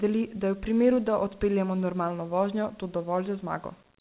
vedeli, da je v primeru, da odpeljemo normalno vožnjo, to dovolj za zmago.